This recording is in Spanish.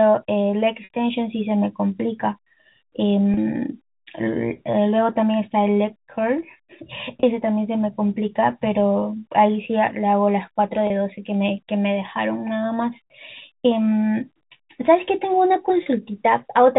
eh, leg extension sí se me complica. Em, l- eh, luego también está el leg curl, ese también se me complica, pero ahí sí a- le hago las 4 de 12 que me, que me dejaron nada más. Em, ¿sabes qué? Tengo una consultita, a otra